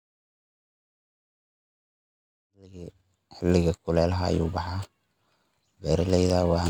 tara, aburistisana xiliga kulelaha ayu baxa, marka